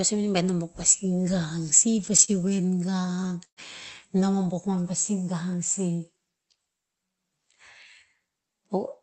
pah sue a mani ba, nom abuok pasi gang sih. I pasi voen gang. Nom abuok koman pasi gang sih. o,